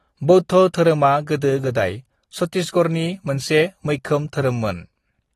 बौद्ध धोरोमआ गोदो-गोदाय छत्तीशगढ़नि मोनसे मैखोम धोरोममोन।